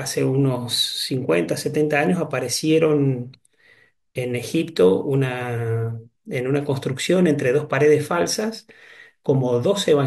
hace unos 50, 70 años, aparecieron en Egipto una, en una construcción entre dos paredes falsas como dos